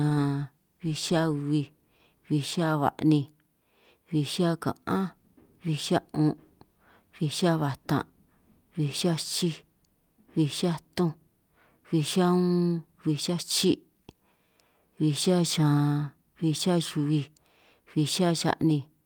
ñan, bij xihia bij, bij xihia ba'ninj, bij xihia ba'ninj, bij xihia ka'anj, bij xihia 'un', bij xihia ba'tan', bij xihia chij, bij xihia tunj, bij xihia unn, bij xihia chi', bij xihia xan, bij xihia xuhuij, bij xihia xa'ninj,